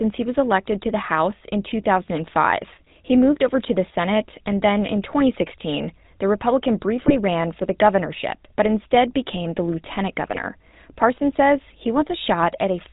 since he was elected to the House in 2005. He moved over to the Senate, and then in 2016, the Republican briefly ran for the governorship, but instead became the lieutenant governor. Parson says he wants a shot at a